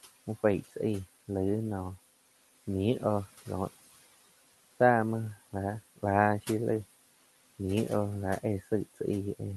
muh feig tzá aig laig noh ni oh kóh tza mhuo láh láh siuh laig ni oh lah éh saig tza aig éh